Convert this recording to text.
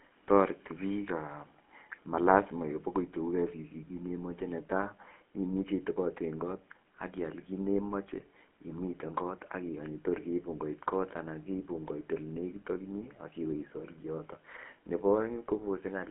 toreti piikab malazima duket sisich kiit nemoche, netai imuchi itobote en got ak ilal kit ne nemoche imiten kot ak igany tor keibun koit kot anan keibun koit ole nekit ak inye asi iwe isor kiyoto, nebo aeng kobose